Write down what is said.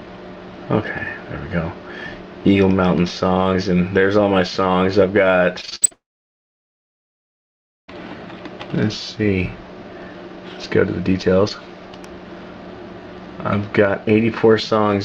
Okay, there we go. Eagle Mountain songs, and there's all my songs. I've got, let's see. Let's go to the details. I've got 84 songs